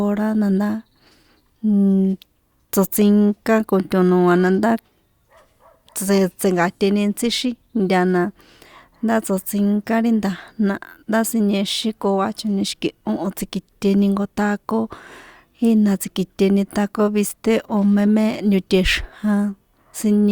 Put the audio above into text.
na nda nnn tsoṭsinká con to̱noa̱ na ndá tse tse̱nkaṭeni intsí xíjnta na ndá tsoṭsinka ri nda̱jna a ndá siniexíkoachoni xi̱kihón o̱ tsi̱kiṭeni jnko taco jína tsi̱kiṭe taco bistek o̱ meme nioṭexjan sinieni